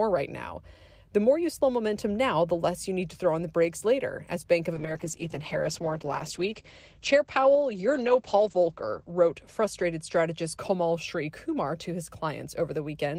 more right now. The more you slow momentum now, the less you need to throw on the brakes later, as Bank of America's Ethan Harris warned last week. Chair Powell, you're no Paul Volcker, wrote frustrated strategist Komal Sri-Kumar to his clients over the weekend.